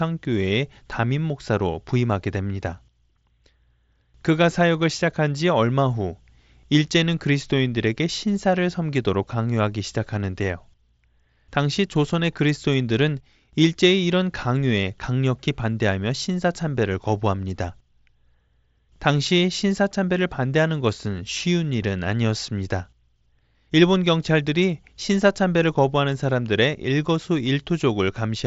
거창교회의 담임 목사로 부임하게 됩니다. 그가 사역을 시작한 지 얼마 후 일제는 그리스도인들에게 신사를 섬기도록 강요하기 시작하는데요. 당시 조선의 그리스도인들은 일제의 이런 강요에 강력히 반대하며 신사 참배를 거부합니다. 당시 신사 참배를 반대하는 것은 쉬운 일은 아니었습니다. 일본 경찰들이 신사 참배를 거부하는 사람들의 일거수 일투족을 감시하며